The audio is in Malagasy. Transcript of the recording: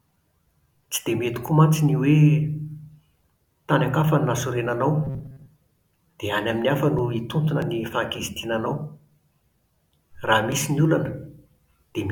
Tsy dia mety koa mantsy ny hoe tany an-kafa no nahasorena anao, dia any amin'ny hafa no hitontona ny fahakizitinanao. Raha misy ny olana, dia